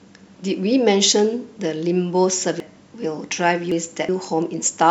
did we mention the limbo service that will drive you home in style